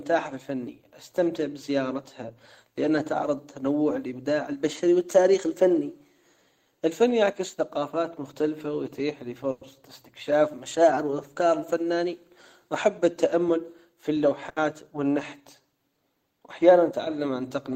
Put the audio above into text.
المتاحف الفنية أستمتع بزيارتها لأنها تعرض تنوع الابداع البشري والتاريخ الفني الفن يعكس ثقافات مختلفة ويتيح لي فرصة استكشاف مشاعر وأفكار الفنانين أحب التأمل في اللوحات والنحت وأحيانًا أتعلم عن تقنيات